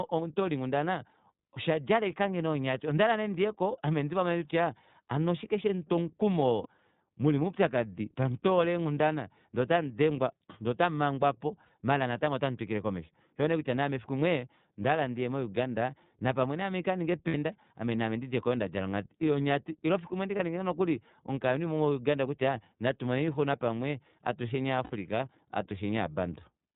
omutoolinghundana osha djalekange nee onyati ondahala ndiyeko ame ndivapule kutya hano oshike shemutwa omukumo muli moupyakadi tamutoola eenghundana ndee otamudengwa ndee otamu mangwapo maala natango otamutwikile komesho shoo osho nee kutya naame fikulimwe ondahala ndiye mo uganda napamwe naame handi kaninga ependa ame ndidjeko yoo ndadjala onyati ile fikulimwe nikaninge nokuli omukalimo womo uganda kutya natumoneni oixuna pamwe atusheni ova africa atusheni ova bantu